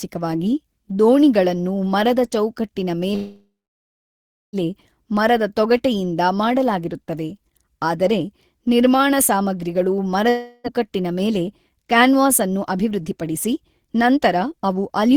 ಐತಿಹಾಸಿಕವಾಗಿ, ದೋಣಿಗಳನ್ನು ಮರದ ಚೌಕಟ್ಟಿನ ಮೇಲೆ ಮರದ ತೊಗಟೆಯಿಂದ ಮಾಡಲಾಗಿರುತ್ತವೆ, ಆದರೆ ನಿರ್ಮಾಣ ಸಾಮಗ್ರಿಗಳು ಮರದ ಚೌಕಟ್ಟಿನ ಮೇಲೆ ಕ್ಯಾನ್ವಾಸ್ ಅನ್ನು ಅಭಿವೃದ್ಧಿಪಡಿಸಿ, ನಂತರ ಅವು